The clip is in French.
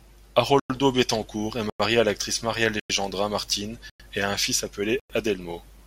Aroldo Betancourt est marié à l'actrice Marialejandra Martin et a un fils appelé Adelmo.